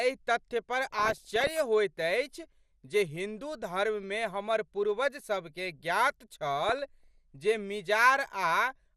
एहि तथ्य पर आश्चर्य होइत अछि जे हिन्दू धर्म मे हमर पूर्वजसभकेँ ज्ञात छल जे मिजार आ